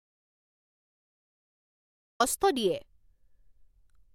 কষ্ট দিয়ে।